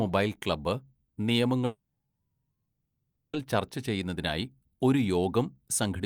club നിയമങ്ങളും ചർച്ച ചെയ്യുന്നതിനായി ഒരു യോഗം